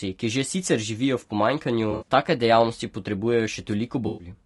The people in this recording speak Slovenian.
ki že sicer živijo v pomanjkanju, take dejavnosti potrebujejo še toliko